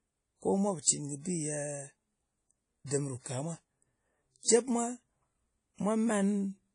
ko mwa po cɨn kɨ bi ye dɨm rù ka mwa. Jem mwa mwa man,